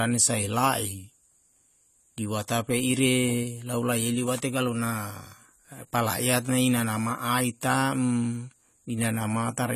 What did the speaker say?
sae la'i, liwata pe'ire lau laiya lewate kalu na palaiat nei nana ma'ai ta'm i nana mata